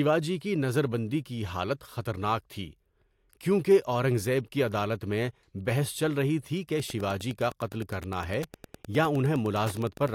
شیواجی کی نظر بندی کی حالت خطرناک تھی، کیونکہ اورنگ زیب کی عدالت میں بحث چل رہی تھِی کہ شیواجی کا قتل کرنا ہے یا انہیں ملازمت پر